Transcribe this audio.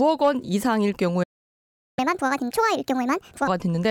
9억 원 이상일 경우에만 부과가 된 초과일 경우에만 부과가 됐는데